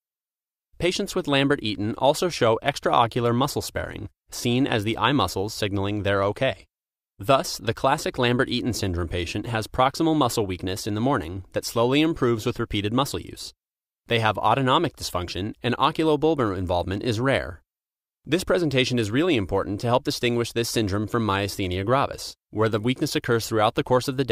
Patients with Lambert Eaton also show extraocular muscle sparing, seen as the eye muscles signaling they're okay. Thus, the classic Lambert-Eaton syndrome patient has proximal muscle weakness in the morning that slowly improves with repeated muscle use. They have autonomic dysfunction and oculobulbar involvement is rare. This presentation is really important to help distinguish this syndrome from myasthenia gravis, where the weakness occurs throughout the course of the